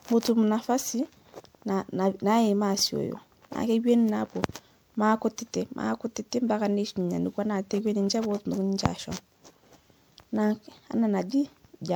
metum nafasi naim aasioyo naa kewoni naa aapuo maakutitik maakutitik ampaka neishunye nekwa natii tekwe ninche peetumoki ashom, naake enaa enaji